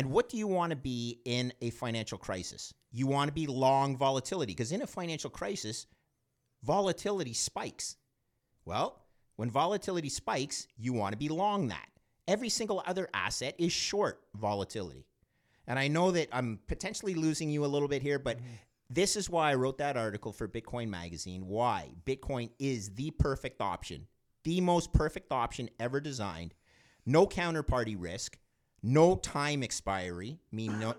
And what do you want to be in a financial crisis? You want to be long volatility because in a financial crisis, volatility spikes. Well, when volatility spikes, you want to be long that. Every single other asset is short volatility. And I know that I'm potentially losing you a little bit here, but this is why I wrote that article for Bitcoin Magazine why Bitcoin is the perfect option, the most perfect option ever designed. No counterparty risk, no time expiry, mean no,